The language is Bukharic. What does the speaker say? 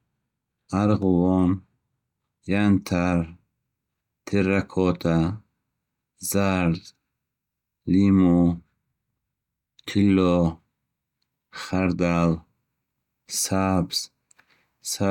арғувон, янтар, терракота, зард, лимӯ, тилло, хардал, сабз,